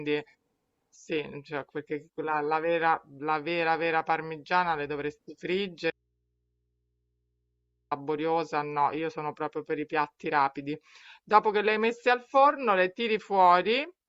sì, cioè, perché la, la vera, la vera, vera parmigiana le dovresti friggere laboriosa. No, io sono proprio per i piatti rapidi. Dopo che le hai messe al forno, le tiri fuori